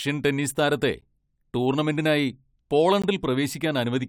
Russian tennis താരത്തെ ടൂർണമെന്റിനായി പോളണ്ടിൽ പ്രവേശിക്കാൻ